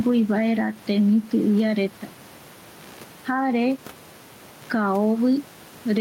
vaera temiti iareta, jare kaovireta